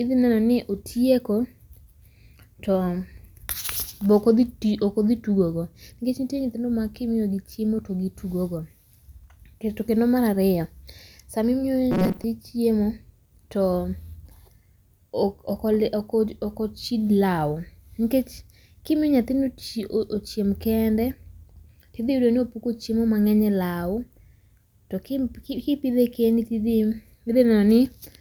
idhi neno ni otieko to be ok modhi tugo go nikech nitie ma kimiyo gi chiemo to gi tugo go to kendo mar ariyo sama imiyo yathi chiemo to ok ochid lau. Nikech kimiyo nyathi ni ochiem kende to idhi yudo ni opuko chiemo mangeny e lau to kipidhe kendi to idhi neno ni